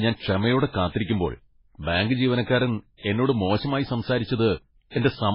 ഞാൻ ക്ഷമയോടെ കാത്തിരിക്കുമ്പോൾ ബാങ്ക് ജീവനക്കാരൻ എന്നോട് മോശമായി സംസാരിച്ചത് എന്റെ